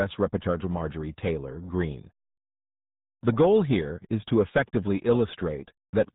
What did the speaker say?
Representative Marjorie Taylor Greene. The goal here is to effectively illustrate that